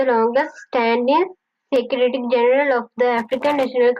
longest-standing secretary-general of the African National